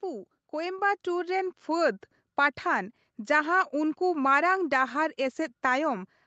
ᱠᱳᱭᱮᱢᱵᱟᱴᱳᱨ ᱨᱮᱱ ᱯᱷᱟᱹᱫ ᱯᱟᱴᱷᱟᱱ ᱡᱟᱦᱟ ᱩᱱᱠᱩ ᱢᱟᱨᱟᱝ ᱰᱟᱦᱟᱨ ᱮᱥᱮᱫ ᱛᱟᱭᱚᱢ